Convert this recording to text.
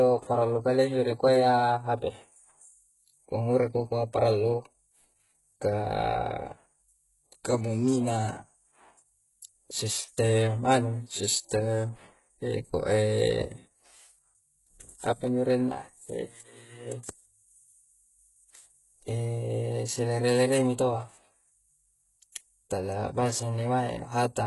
injo parallu kalea injo ri kuayya hape. Ka ngura ku kua parallu? Ka kamunnina sistem anu mi, sistem apanjo arenna? silere-lereimi taua. Talabbansa nni mae hatang